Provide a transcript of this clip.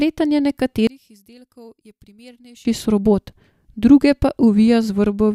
opletanje nekaterih izdelkov je primernejši srobot, druge pa ovija z vrbovim